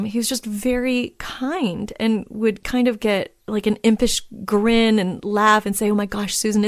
he was just very kind and would kind of get like an impish grin and laugh and say, Oh my gosh, Susan,